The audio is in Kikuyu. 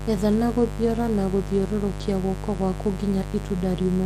Getha na gũthiora na gũthiũrũrũkia guoko gwaku nginya itunda riume